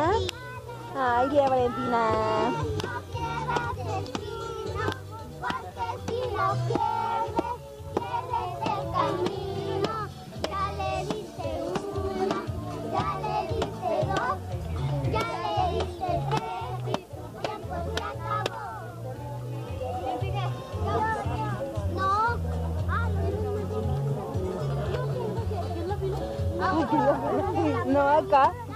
Ay, Lía Valentina. Porque si no quieres Quieres el camino. No acá.